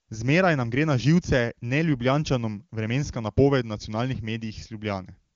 Zmeraj nam gre na živce, Neljubljančanom, vremenska napoved v nacionalnih medijih iz Ljubljane.